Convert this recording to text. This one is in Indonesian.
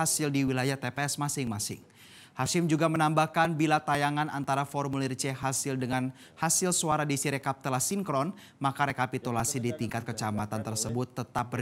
hasil di wilayah TPS masing-masing. Hashim juga menambahkan bila tayangan antara formulir C hasil dengan hasil suara di Sirekap telah sinkron, maka rekapitulasi di tingkat kecamatan tersebut tetap